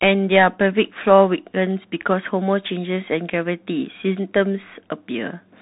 and their pelvic floor weakens because of hormonal changes and gravity symptoms appear